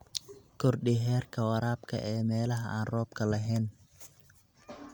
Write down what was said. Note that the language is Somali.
Kordhi heerka waraabka ee meelaha aan roobka lahayn.